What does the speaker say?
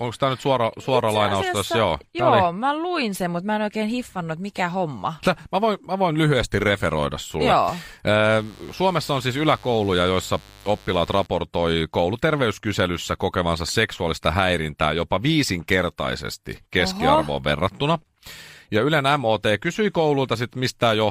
onko tämä nyt suora, suora lainaus tässä? Joo, joo oli... mä luin sen, mutta mä en oikein hiffannut, mikä homma. Sä, mä, voin, mä voin lyhyesti referoida sulle. Joo. Ee, Suomessa on siis yläkouluja, joissa oppilaat raportoi kouluterveyskyselyssä kokevansa seksuaalista häirintää jopa viisinkertaisesti keskiarvoon Oho. verrattuna. Ja Ylen MOT kysyi koululta sit mistä tämä